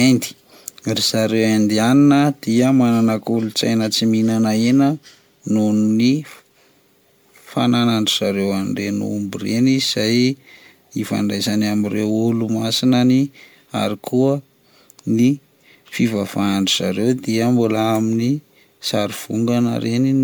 Inde, ry zareo indianina dia manana kolotsaina tsy mihinana hena nohon'ny fananan'ny zareo ireny omby ireny izay ifandraisany amin'ireo olo-masinany, ary koa ny fivavahan-ndry zareo dia mbola amin'ny sary vongana ireny